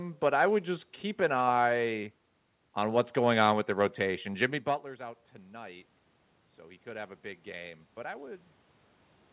but I would just keep an eye on what's going on with the rotation. Jimmy Butler's out tonight, so he could have a big game. But I would, I